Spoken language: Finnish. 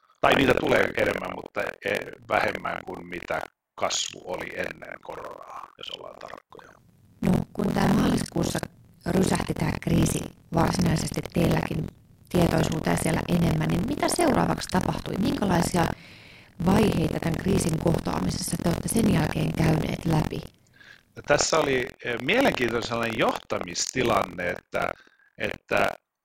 Tai niitä tulee enemmän, mutta e- vähemmän kuin mitä kasvu oli ennen koronaa, jos ollaan tarkkoja. No kun tämä maaliskuussa rysähti tämä kriisi varsinaisesti teilläkin tietoisuuteen siellä enemmän, niin mitä seuraavaksi tapahtui? Minkälaisia vaiheita tämän kriisin kohtaamisessa te olette sen jälkeen käyneet läpi? Tässä oli e, mielenkiintoinen sellainen johtamistilanne, että, että